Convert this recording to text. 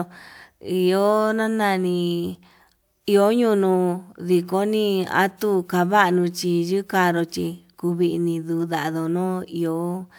iho yanani iho ñunuu ndikoni atuu kavanu chí yukanru chi kuu vini n du kono iho